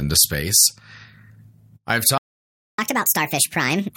into space. I've talked about Starfish Prime